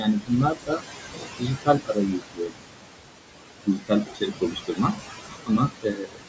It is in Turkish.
Yani bunlar da eee, dijital arayüz diyelim. dijital içerik oluşturma. Ama e,